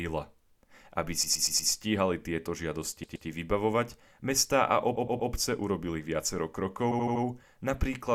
Aby stíhali tieto žiadosti vybavovať, mestá a obce urobili viacero krokov, napríklad